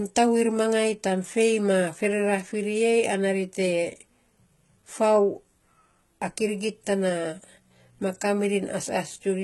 tau wir mangai tan fei ma ferera fi ri ei ana ri te fau a kirigit tana ma ka miri asas tsuri